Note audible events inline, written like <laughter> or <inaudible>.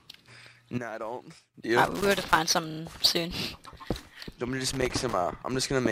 <laughs> no, nah, I don't. Do you? Uh, we to find some soon. I'm gonna just make some. Uh, I'm just gonna